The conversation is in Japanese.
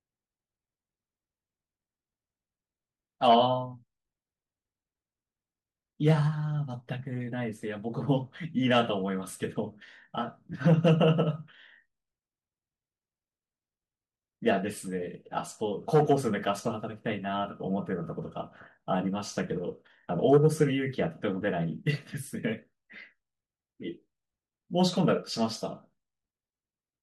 ああ、いやー、全くないですね。いや、僕も いいなと思いますけど。あ、いやですね、あそこ、高校生の時あそこで働きたいなとか思ってたとことかありましたけど、あの、応募する勇気はとても出ない ですね。え申し込んだりしました。